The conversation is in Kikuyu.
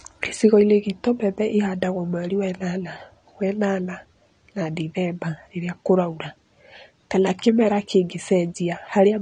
Gĩcigoinĩ gitũ mbebe ihandagwo mweri wenana na Dithemba rĩrĩa kũraura kana kĩmera kĩngĩcejia harĩa